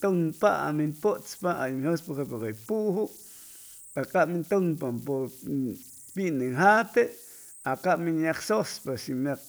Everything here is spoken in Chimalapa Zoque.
tʉŋpaam a min pʉtzpa a min jʉspʉcjaypa cay puju a cap min tʉŋpapʉ pineŋjate a cap min yag sʉspa shim yag